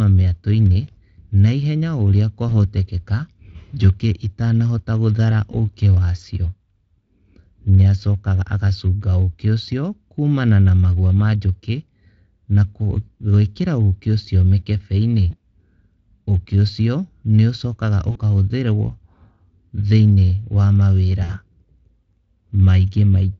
mĩatũ-inĩ naihenya ũrĩa kwahotekeka njũkĩ itanahota gũthara ũkĩ wacio, nĩacokaga agacũnga ũkĩ ũcio kũmana na magũa ma njũkĩ na gwĩkĩra ũkĩ ũcio mĩkebe-inĩ. Ũkĩ ũcio nĩũcokaga ũkahũthĩrwo thĩiniĩ wa mawĩra maingĩ maingĩ.